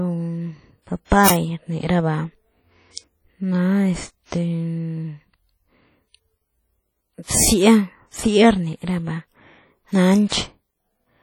papay neraba, naꞌ este bsia bsiarneramba nanch,